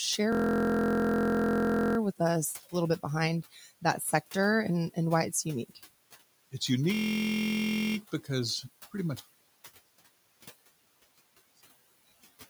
share with us a little bit behind that sector and, and why it's unique. It's unique because pretty much nobody does it. Um, so it is our niche practice, if you will.